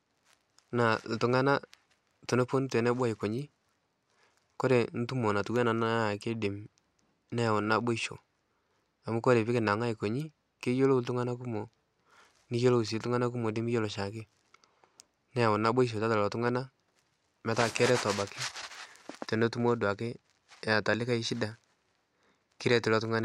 naa iltungana teneponu tenebo aikonyi, kore ntumo natiunaa ana naa keidim neyauni naboisho amu kore piikinang'a aikonyi keyiolou iltungana kumok, niyiolou sii iltunagana kumok nimiyolo chaake. Neyau naboisho tiatua lelo tungana metaa kereto abaki tenetumo duake eata likae eshida kiret ilo tungani